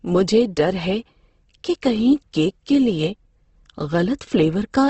مجھے ڈر ہے کہ کہیں کیک کے لیے غلط فلیور کا